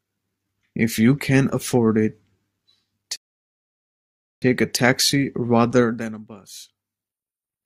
If you can afford it, take a taxi rather than a bus